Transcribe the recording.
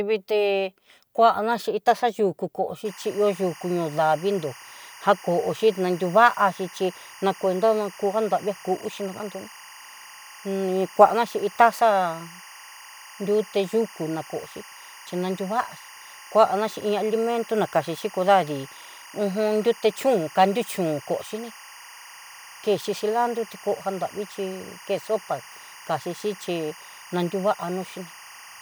vité kuana chin iin taza yukú koxhi xhí ihó yuku ñoo davii ndó já koo xhí nriaduvaxí, chí nakuenta na kó jan davii ku'u xhí najandoni nikuanaxi iin taza nruté yukú, na kochi chí ñandobaxhí, kuana xhí iin alimento ná kaxixi kudadii uj nruté chón kandió chón koxhini, kexhi cilandró ti kóp já nravichí, ke sopa kaxhixichí ná nriuvanó xhiní.